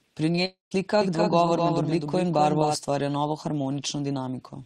Pri njenih slikah dvogovor med obliko in barvo ustvarja novo harmonično dinamiko.